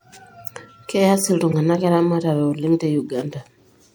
Keas iltung'ana eramatare oleng te Uganda